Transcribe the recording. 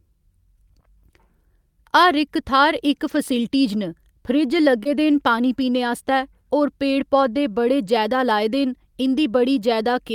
हर इक थाह्‌र इक फैस्लिटीज न फ्रीज लग्गे दे न पानी पीने आस्तै होर पेड़ पौधे बड़े जैदा लाए दे न इं'दी बड़ी जैदा